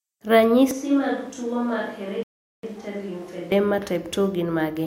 Ranyisi mag tuwo mar Hereditary lymphedema type II gin mage?